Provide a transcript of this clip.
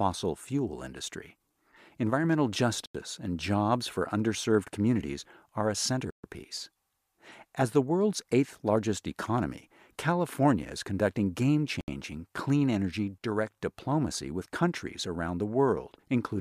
fossil fuel industry. Environmental justice and jobs for underserved communities are a centerpiece. As the world's eighth largest economy, California is conducting game changing clean energy direct diplomacy with countries around the world, including